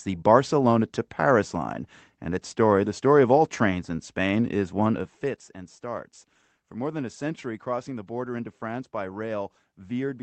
the Barcelona to Paris line, and its story, the story of all trains in Spain, is one of fits and starts. For more than a century, crossing the border into France by rail veered